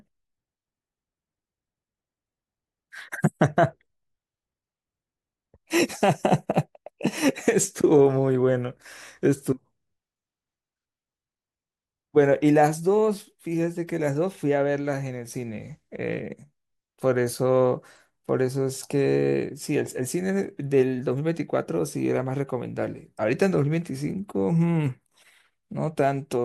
Estuvo muy bueno. Bueno, y las dos, fíjate que las dos fui a verlas en el cine. eh, por eso, por eso es que sí, el, el cine del 2024 sí era más recomendable. Ahorita en 2025, mm, no tanto,